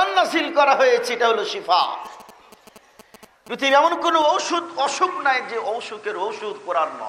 নাসিল করা হয়েছে এটা হলো শিফা পৃথিবী এমন কোনো ঔষধ অসুখ নাই যে অসুখের ঔষধ কোরআন